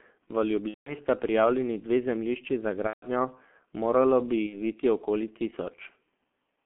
V Ljubljani sta prijavljeni dve zemljišči za gradnjo, moralo bi biti okoli tisoč.